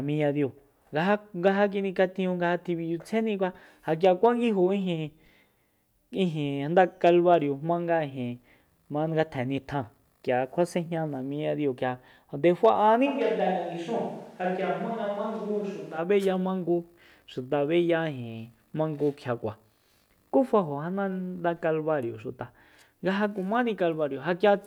Namiñadiu ngaja- ngaja ki nikjatjiun nga ja tjiminchyitsjaeni nguaja ja k'ia kuanguijo ijin- ijin nda kalbario jmanga ijin jmanga ngatjen nitjan k'ia kjua s'enjña namiñadiu nde fa'ani ndiyate nga nguixun ja k'ia jmanga mangu xuta beya mangu xuta beya mangu kjiakua ku fajo janda kalbario xuta nga ja kumáni kalbario ja k'ia